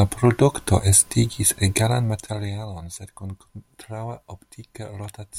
produkto estigis egalan materialon sed kun kontraŭa optika